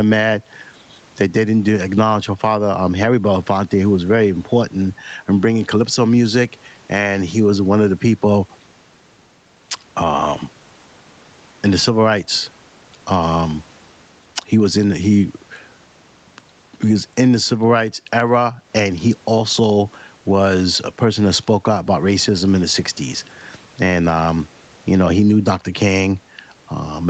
of mad that they didn't do, acknowledge her father, um, Harry Belafonte, who was very important in bringing calypso music, and he was one of the people um, in the civil rights. Um, he was in the, he he was in the civil rights era, and he also was a person that spoke out about racism in the '60s. And um, you know, he knew Dr. King, uh,